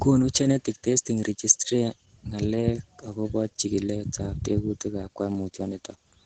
Konu Genetic Testing Registry ng'alek akobo chikiletab tekutab koimutioniton.